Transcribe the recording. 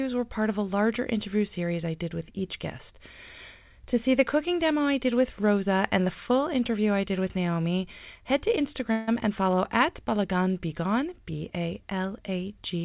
were part of a larger interview series I did with each guest. To see the cooking demo I did with Rosa and the full interview I did with Naomi, head to Instagram and follow at Balagan B A L A G